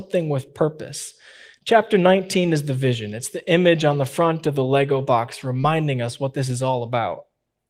something with purpose. Chapter 19 is the vision. It's the image on the front of the Lego box reminding us what this is all about.